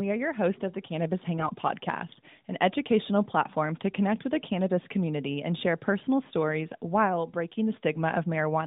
we are your host of the Cannabis Hangout podcast, an educational platform to connect with the cannabis community and share personal stories while breaking the stigma of marijuana.